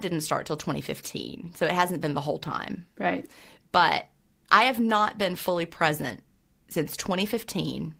didn't start till 2015. So it hasn't been the whole time. Right. But I have not been fully present since 2015.